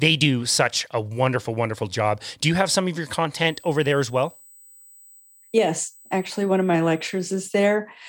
They do such a wonderful wonderful job. Do you have some of your content over there as well? Yes, actually one of my lectures is there.